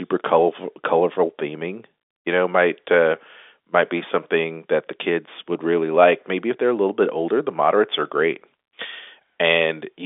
super colorful, colorful theming, you know, might uh, might be something that the kids would really like. Maybe if they're a little bit older, the moderates are great. And